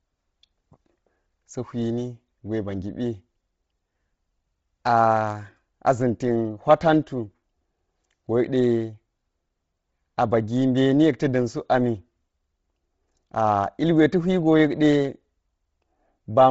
sia hwini gwe ba ngiɓi a a za̱n ten hwa tantu go yek de abagi mbeni yek ta̱ da̱n suk ami a ilgwe ta hwi go yek ɗe ba